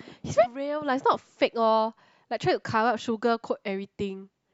this one is real lah it's not fake orh like try to cover the sugar coat everything